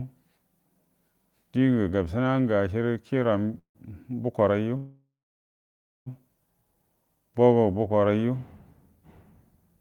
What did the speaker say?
dəngə gabsəna ngə acierə bukor ayyu buguə bukor ayyu,